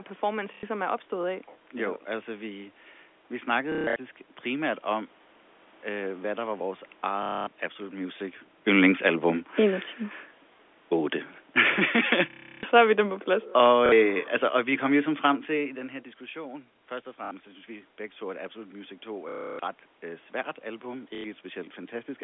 performance ligesom er opstået af. Jo, altså vi, vi snakkede faktisk primært om, øh, hvad der var vores eget Absolute Music yndlingsalbum. 21. 8. så har vi dem på plads. Og, øh, altså, og vi kom ligesom frem til i den her diskussion, først og fremmest, så synes vi begge to, at Absolute Music 2 er ret øh, svært album, ikke et specielt fantastisk